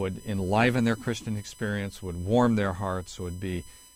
would enliven their Christian experience, would warm their hearts, would be